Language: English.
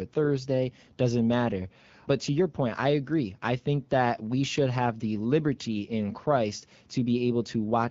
a Thursday doesn't matter. But to your point, I agree. I think that we should have the liberty in Christ to be able to watch